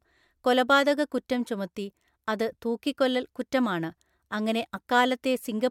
കൊലപാതക കുറ്റം ചുമത്തി, അത് തൂക്കിക്കൊല്ലൽ കുറ്റമാണ്, അങ്ങനെ അക്കാലത്തെ സിംഗപ്പൂർ